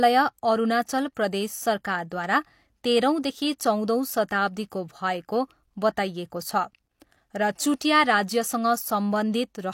अरुणाचल प्रदेश सरकारद्वारा तेह्रौँदेखि चौधौँ शताब्दीको भएको बताइएको छ र चुटिया राज्यसँग सम्बन्धित